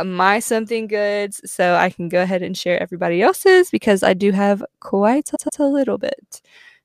my something goods so I can go ahead and share everybody else's because I do have quite a little bit.